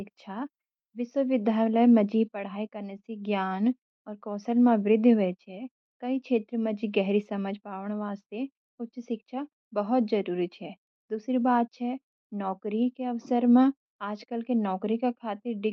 शिक्षा, विश्वविद्यालय म पढ़ाई कन सी ज्ञान और कौशल म वृद्धि वे छ, कई क्षेत्रों म गहरी समझ पौन वास्ते उच्च शिक्षा बहुत जरूरी छ, दूसरी बात छ नौकरी का अवसर म, आजकल नौकरी खातिर